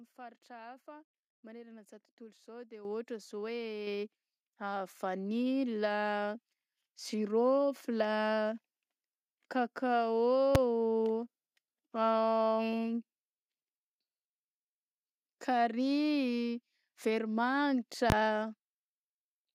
faritra hafa manerana izao tontolo izao de ôhatra zao hoe vanilla, zirôfla, kakaô, an carry, veromangitra.